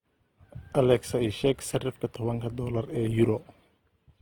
alexa ii sheeg sarifka tobanka dollar ee euro